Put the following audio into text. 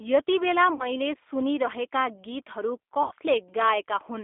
यतिबेला मैले सुनिरहेका गीतहरू कसले गाएका हुन्?